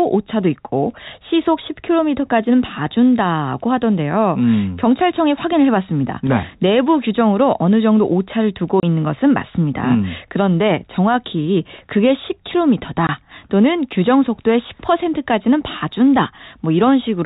오차도 있고 시속 10km까지는 봐준다고 하던데요. 음. 경찰청에 확인을 해봤습니다. 네. 내부 규정으로 어느 정도 오차를 두고 있는 것은 맞습니다. 음. 그런데 정확히 그게 10km다 또는 규정 속도의 10%까지는 봐준다. 뭐 이런 식으로